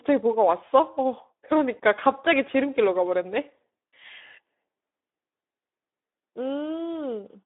갑자기 뭐가 왔어? 어, 그러니까 갑자기 지름길로 가버렸네. 음.